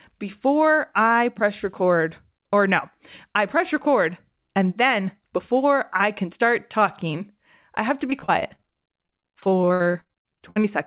before I press record or no, I press record and then before I can start talking, I have to be quiet for 20 seconds